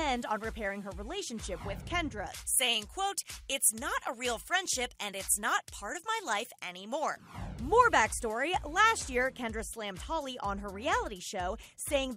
on repairing her relationship with Kendra, saying, quote, It's not a real friendship and it's not part of my life anymore. More backstory. Last year, Kendra slammed Holly on her reality show, saying